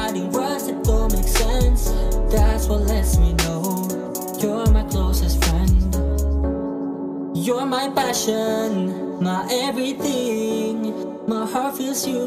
You're my passion, my everything. My heart feels